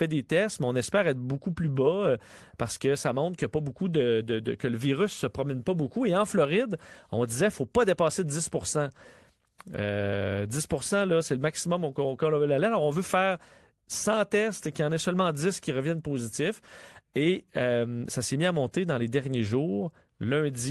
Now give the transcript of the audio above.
des tests, mais on espère être beaucoup plus bas euh, parce que ça montre qu'il n'y a pas beaucoup de, de que le virus se promène pas beaucoup. Et en Floride, on disait faut pas dépasser 10 10 là, c'est le maximum qu'on, Alors, on veut faire 100 tests, qu'il y en ait seulement 10 qui reviennent positifs. Et euh, ça s'est mis à monter dans les derniers jours lundi,